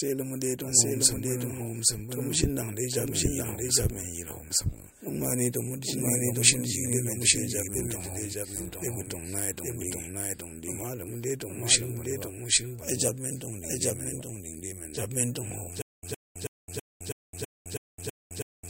a tse la maɗe tong ma̱ hoom sem pa̱na̱, tong mashin nɗang ɗe jap men ya̱a̱l hoom sem yi, npa̱ man yi tong ma̱shin tong mashin a bi ga̱ ɗemen ta ɗe jap men tong hoon yi, ɗe muop gatong na yitong ding yi ama la ma̱ɗe tong ma̱shin pa̱na ba, jap men tong ding die men ba, jap men